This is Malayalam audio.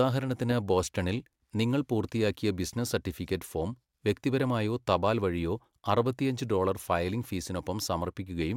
ഉദാഹരണത്തിന് ബോസ്റ്റണിൽ, നിങ്ങൾ പൂർത്തിയാക്കിയ ബിസിനസ് സർട്ടിഫിക്കറ്റ് ഫോം വ്യക്തിപരമായോ തപാൽ വഴിയോ അറുപത്തിയഞ്ച് ഡോളർ ഫയലിംഗ് ഫീസിനൊപ്പം സമർപ്പിക്കുകയും